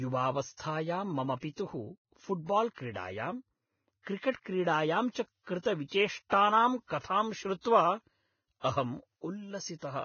युवावस्थायां मम पितुः फ़ुट्बाल् क्रीडायां, क्रिकेट् क्रीडायां च कृतविचेष्टानां कथां श्रुत्वा अहम् उल्लसितः